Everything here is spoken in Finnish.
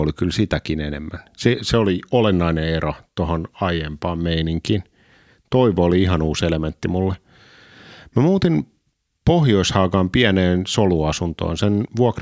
oli kyllä sitäkin enemmän. Se, se oli olennainen ero tuohon aiempaan meininkiin. Toivo oli ihan uusi elementti mulle. Mä muutin Pohjoishaakan pieneen soluasuntoon. Sen vuokra